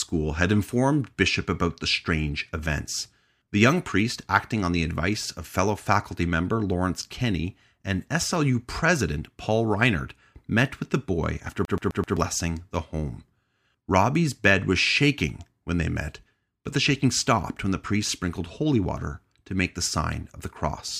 school, had informed Bishop about the strange events. The young priest, acting on the advice of fellow faculty member Lawrence Kenny and SLU president Paul Reinert, met with the boy after blessing the home. Robbie's bed was shaking when they met, but the shaking stopped when the priest sprinkled holy water to make the sign of the cross.